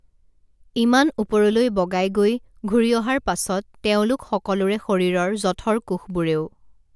ইমান ওপৰলৈ বগাই গৈ ঘূৰি অহাৰ পাছত তেওঁলোক সকলোৰে শৰীৰৰ জঠৰ কোষবোৰেও